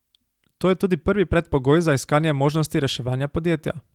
To je tudi prvi predpogoj za iskanje možnosti reševanja podjetja.